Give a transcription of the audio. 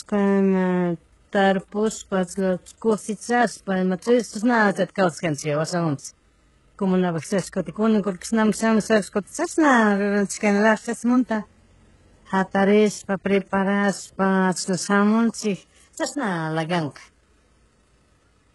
Chagmashkana tarpushpa chasna, kushichashpa ima trillasha na chaytaka kawsashkanchik washamunchi, comunanapika chask, kutin kuna kashnamun shamush shamushapis kutik chasna ruranchik las tres manta, hatarishpa preparashpa chasna shamunchik nashnala kanka